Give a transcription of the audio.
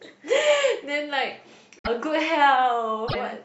then like uh good health what